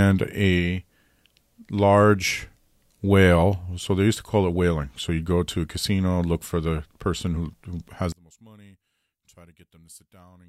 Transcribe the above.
a large whale. So they used to call it whaling. So you go to a casino, look for the person who, who has the most money, try to get them to sit down and